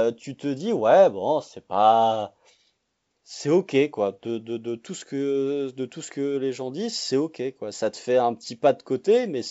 tu te dis, ouais, bon, c'est pas... C'est ok, quoi. De, de, de, tout ce que, de tout ce que les gens disent, c'est ok, quoi. Ça te fait un petit pas de côté, mais